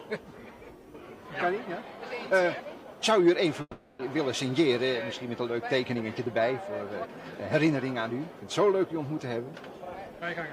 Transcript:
Kan niet, ja? Eh, zou u er een van willen signeren? Misschien met een leuk tekeningetje erbij voor eh, herinnering aan u. Ik vind het zo leuk u ontmoet te hebben.